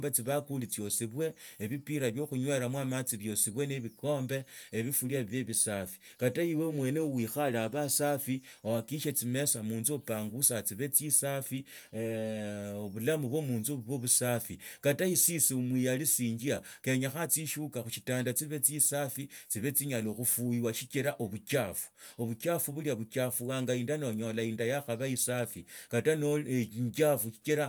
tsibakuli tsiosibwe ebipira biokhunywe lamo amatsi biosibwe ne ebikambe ebifulia bibee ebisafi kata ibe mwe e wo oikhale abe asafi ohakikisie tsimesa munzu opangusie tsiba tsisafi obulamu bwi munzu bibe busani kata isisi mwa mwiyalisinja kenyekhaa tsishuka shitanda tsi be tsisafi tsibe tsinyala khufuywa sichira obuchfu obuchafu bulia buchafuanya inda nooyola incha yakhaba isafi kata noli ine injafu sichira